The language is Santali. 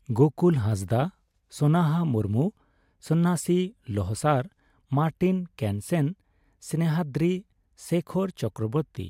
ᱜᱳᱠᱩᱞ ᱦᱟᱸᱥᱫᱟ, ᱥᱳᱱᱟᱦᱟ ᱢᱩᱨᱢᱩ, ᱥᱚᱱᱱᱟᱥᱤ ᱞᱳᱦᱥᱟᱨ, ᱢᱟᱨᱴᱤᱱ ᱠᱮᱱᱥᱮᱱ, ᱥᱱᱮᱦᱟᱫᱽᱨᱤ ᱥᱮᱠᱷᱚᱨ ᱪᱚᱠᱨᱚᱵᱚᱨᱛᱤ